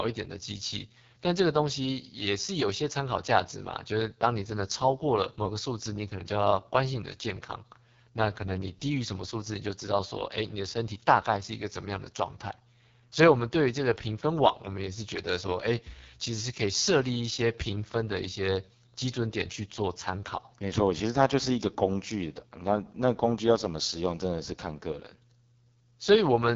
一点的机器。但这个东西也是有些参考价值嘛，就是当你真的超过了某个数字，你可能就要关心你的健康；那可能你低于什么数字，你就知道说，哎，你的身体大概是一个怎么样的状态。所以我们对于这个评分网，我们也是觉得说，哎，其实是可以设立一些评分的一些基准点去做参考。没错，其实它就是一个工具的，那那工具要怎么使用，真的是看个人。所以，我们